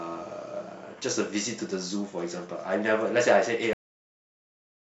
uh just a visit to the zoo for example I've never let's say I said eh